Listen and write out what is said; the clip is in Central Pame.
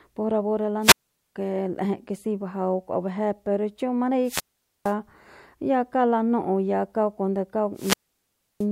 rapu re ke l'ejei si bajau kua bajep per chumani ya kauk lanu'u ya kauk kuande kaung